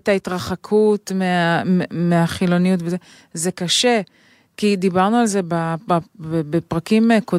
את ההתרחקות מה, מהחילוניות וזה, זה קשה, כי דיברנו על זה בפרקים